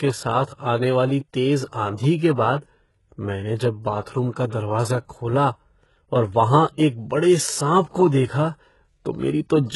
के साथ आने वाली तेज आंधी के बाद, मैंने जब बाथरूम का दरवाजा खोला और वहाँ एक बड़े सांप को देखा तो मेरी तो